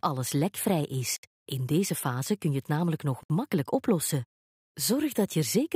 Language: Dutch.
alles lekvrij is. In deze fase kun je het namelijk nog makkelijk oplossen. Zorg dat je er zeker